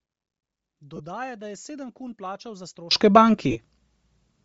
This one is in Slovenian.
Dodaja, da je sedem kun plačal za stroške banki.